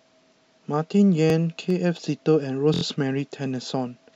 Martin Yan K F Seetoh and Rosemary Tessensohn